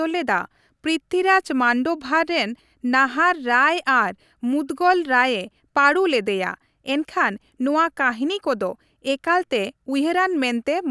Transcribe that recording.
ᱞᱮᱫᱟ, ᱯᱨᱤᱛᱷᱤᱨᱟᱡᱽ ᱢᱟᱱᱰᱳᱵᱷᱟᱨ ᱨᱮᱱ ᱱᱟᱦᱟᱨ ᱨᱟᱭ ᱟᱨ ᱢᱩᱫᱽᱜᱚᱞ ᱨᱟᱭᱮ ᱯᱟᱹᱰᱩ ᱞᱮᱫᱮᱭᱟ, ᱮᱱᱠᱷᱟᱱ ᱱᱚᱣᱟ ᱠᱟᱹᱦᱤᱱᱤ ᱠᱚᱫᱚ ᱮᱠᱟᱞᱛᱮ ᱩᱭᱦᱟᱹᱨᱟᱱ ᱢᱮᱱᱛᱮ